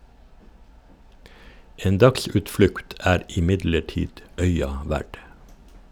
En dagsutflukt er imidlertid øya verd.